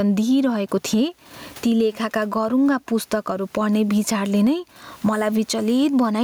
दिइरहेको थिएँ, ती लेखाका गह्रुङ्गा पुस्तकहरू पढ्ने विचारले नै मलाई विचलित